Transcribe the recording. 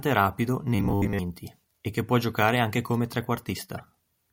rapido nei movimenti e che può giocare anche come trequartista.